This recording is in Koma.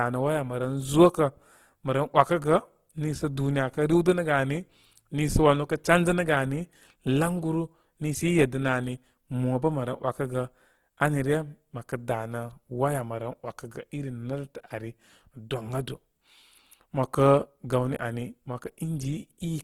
danə waya mə ren zo kə, mə ren 'wakəgə niiso duniya kə' riwdənəgə ani. Niiso wanu kə' changənə ani. Laŋguru niisə i ye dənə ani, mo bə' mə ren 'wakəgə ani ryə mə kə' danə waya mə ren 'wakəgə irin netətə ari doŋado. Mo 'wakə gawni ani, mə wakə ingi, i, i,